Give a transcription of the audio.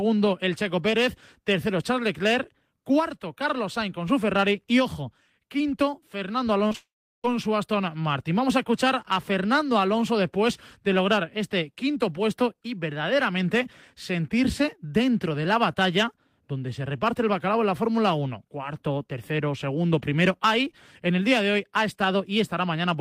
segundo el Checo Pérez, tercero Charles Leclerc, cuarto Carlos Sainz con su Ferrari y ojo, Quinto, Fernando Alonso con su Aston Martin. Vamos a escuchar a Fernando Alonso después de lograr este quinto puesto y verdaderamente sentirse dentro de la batalla donde se reparte el bacalao en la Fórmula 1. Cuarto, tercero, segundo, primero. Ahí, en el día de hoy, ha estado y estará mañana,